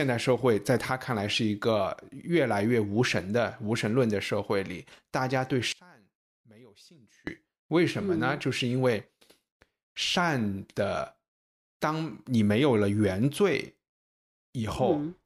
代社会，在他看来是一个越来越无神的无神论的社会里，大家对善没有兴趣。为什么呢？就是因为善的，当你没有了原罪以后，